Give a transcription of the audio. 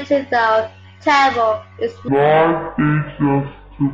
legend, though terrible, it is not dangerous to